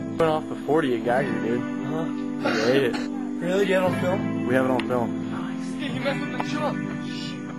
Went off the 40, you Geiger, dude. Huh? You ate it. Really? You have it on film? We have it on film. Nice. you messed up the jump.